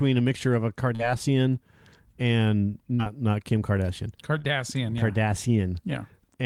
a mixture of a Cardassian and not not Kim Kardashian. Cardassian, yeah. Cardassian. Yeah.